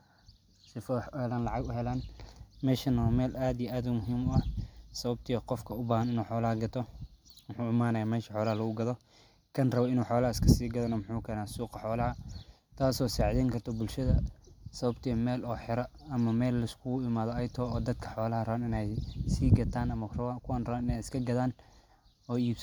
sifo wax uhelan lacag uhelan meshan neh waa meel aad iyo aad umuhim uu ah sababtiyo qofki ubahan inuu xolaha gato wuxu imanaya meeshi xolaha lagugado kaan rawo inu xolaha iskasigado neh muxu keena suqa xolaha taaso saciden karto bulshada sababtiyo meel oo xiro ama meel laiskugu imaado eey taho oo dadka xolaha rawaan iney sii gatan ama kuwan rawan iney iska gaadan oo